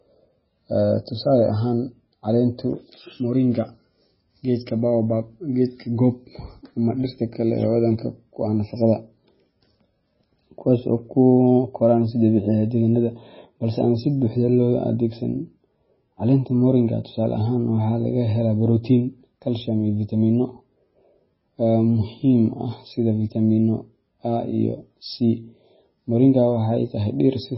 tusaale ahaan, caleenta moringa, geedka baobab, geedka gob, ama dhirta kale ee hodanka ku ah nafaqada, kuwaas oo ku koraan si dabiici ah deegaannada qaar, balse aan si buuxda loo adeegsan. Caleenta moringa, tusaale ahaan, waxaa laga helaa borotiin, kalsiyum, iyo fiitamiinno muhiim ah sida vitamino A iyo C. Moringa waxa ay tahay dhir si